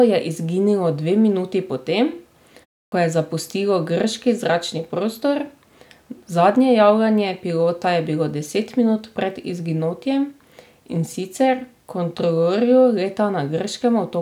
je izginilo dve minuti po tem, ko je zapustilo grški zračni prostor, zadnje javljanje pilota je bilo deset minut pred izginotjem, in sicer kontrolorju leta na grškem